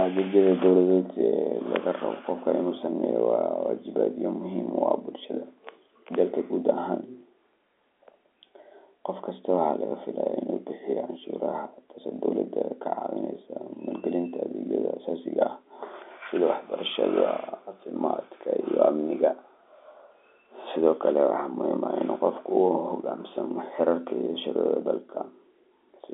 Adeegyada dowladeed ee laga rabo qofka inuu sameeyo waa waajibaadyo muhiim u ah bulshada iyo dalka guud ahaan. Qof kasta waxaa laga filayaa inuu bixiyo canshuuraha, taasoo dowladda ka caawisa maalgelinta adeegyada aasaasiga ah sida waxbarashada, caafimaadka, iyo amniga. Sidoo kale, waxaa muhiim ah in qofku uu u hogaansamo xeerarka iyo shuruucda dalka, si